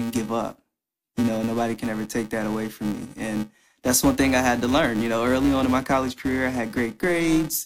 didn't give up. You know, nobody can ever take that away from me, and that's one thing I had to learn. You know, early on in my college career, I had great grades,